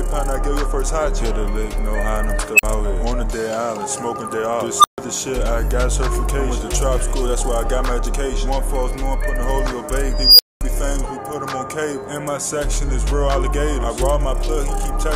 pint I gave your first hot. Hit a lick, no high, I'm still out here. On the day island, smoking day off. Just the shit, I got certification. Went to trap school, that's where I got my education. One falls, no, I'm putting a hole in your baby we put them on cape. In my section is real alligators. I rob my plug, he keep texting,